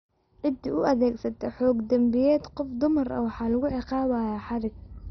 Ciddii u adeegsata xoog dembiyeed qof dumar ah waxa lagu ciqaabayaa xadhig.